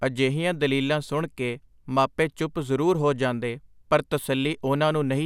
ਅਜਿਹੀਆਂ ਦਲੀਲਾਂ ਸੁਣ ਕੇ ਮਾਪੇ ਚੁੱਪ ਜ਼ਰੂਰ ਹੋ ਜਾਂਦੇ, ਪਰ ਤਸੱਲੀ ਉਹਨਾਂ ਨੂੰ ਨਹੀਂ